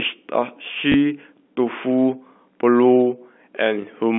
dofu Pulao and Hummu